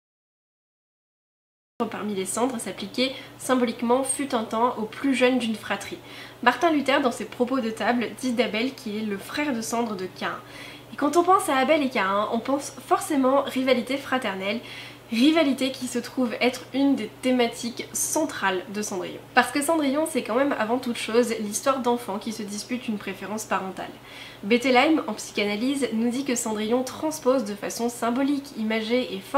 Pour parmi les cendres s'appliquait symboliquement, fut un temps, aux plus jeunes d'une fratrie. Martin Luther, dans ses propos de table, dit d'Abel qu'il est le frère de cendre de Cain. Et quand on pense à Abel et Cain, on pense forcément rivalité fraternelle, rivalité qui se trouve être une des thématiques centrales de Cendrillon. Parce que Cendrillon, c'est quand même avant toute chose l'histoire d'enfants qui se disputent une préférence parentale. Bethelheim, en psychanalyse, nous dit que Cendrillon transpose de façon symbolique, imagée et